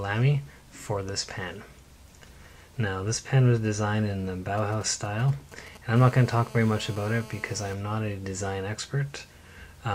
Lamy for this pen. Now, this pen was designed in the Bauhaus style, and I'm not going to talk very much about it because I'm not a design expert.